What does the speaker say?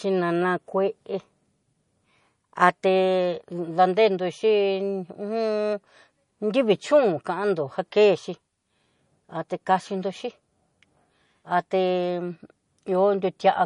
xhinana kué até, un dadendo xhí uj nrivi chón kando jakexhi até kaxhi nro xhi, até nrió nrutia kuii,